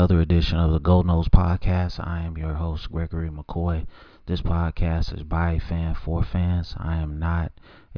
another edition of the Go Noles Podcast. I am your host, Gregory McCoy. This podcast is by a fan for fans. I am not